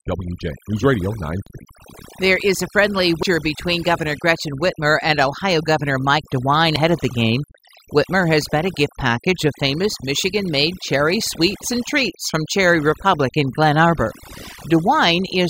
WWJ News Radio 950. There is a friendly wager between Governor Gretchen Whitmer and Ohio Governor Mike DeWine ahead of the game. Whitmer has bet a gift package of famous Michigan made cherry sweets and treats from Cherry Republic in Glen Arbor. DeWine is